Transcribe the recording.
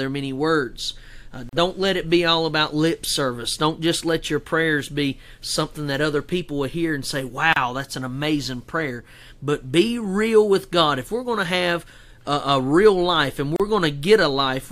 their many words. Uh, don't let it be all about lip service. Don't just let your prayers be something that other people will hear and say, wow, that's an amazing prayer. But be real with God. If we're going to have a, a real life and we're going to get a life